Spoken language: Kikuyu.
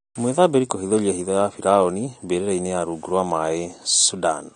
Mwithabĩri kũhithũria hitho ya biraũni mbĩrĩrainĩ ya rũngu rwa maĩ Sudani